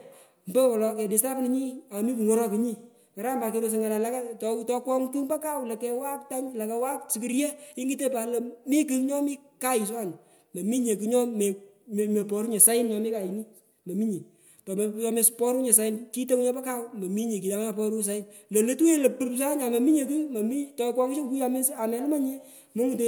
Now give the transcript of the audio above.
mpowolo kedistapununyi ami kungorokunyi karam pat kerosoi ngale walaka, tokwogh kugh ompo kau nto kawak tany nto kawak sukryo ingutonyi pat lo mi kugh nyomi kayu aswanu mominye kugh nyomeporunye sain nyomi kayini tomepuronye sain kitongo nyopo kau mominye nyo lutunyi lo pup sany amominye kugh tokwoghsho kukui amelumanyinye mongutonye